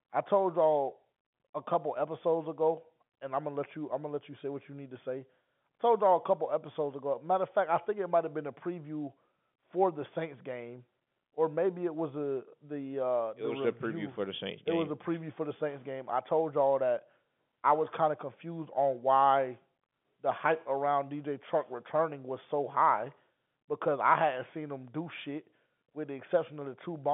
I told y'all a couple episodes ago, and I'm gonna let you. I'm gonna let you say what you need to say. I told y'all a couple episodes ago. Matter of fact, I think it might have been a preview for the Saints game or maybe it was a, the uh, it the was review. the preview for the Saints. Game. It was a preview for the Saints game. I told y'all that I was kind of confused on why the hype around DJ Chark returning was so high because I hadn't seen him do shit with the exception of the two